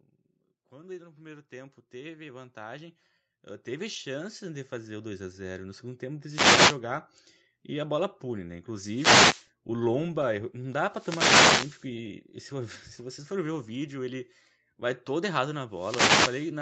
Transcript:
Quando ainda no primeiro tempo teve vantagem, eh, teve chances de fazer o 2 a 0 No segundo tempo desistiu de jogar e a bola pune, né? Inclusive, o Lomba, não dá para tomar gol olímpico e se, se vocês forem ver o vídeo, ele vai todo errado na bola. Eu falei